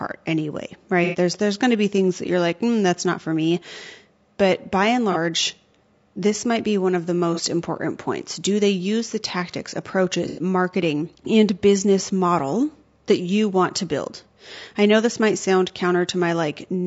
part anyway, right? There's there's going to be things that you're like, mm, that's not for me. But by and large, this might be one of the most important points. Do they use the tactics, approaches, marketing, and business model that you want to build? I know this might sound counter to my like no